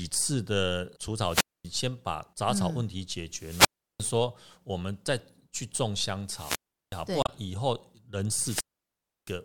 次的除草先把杂草问题解说我们再去种香不然以后人